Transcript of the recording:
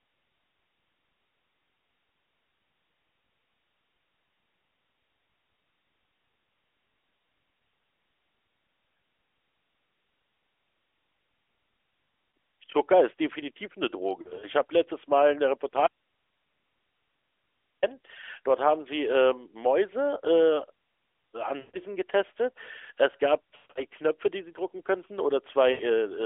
Zucker ist definitiv eine Droge. Ich habe letztes Mal eine Reportage Experiment. Dort haben sie ähm, Mäuse äh, an Mäusen getestet. Es gab zwei Knöpfe, die sie drücken könnten oder zwei äh, äh,